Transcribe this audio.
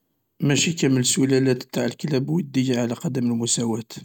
ماشي كامل سلالات الكلاب ودية على قدم المسواة.